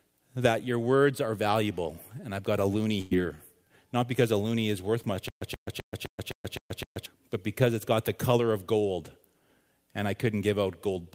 that your words are valuable. And I've got a loonie here. Not because a loonie is worth much but because it's got the color of gold. And I couldn't give out gold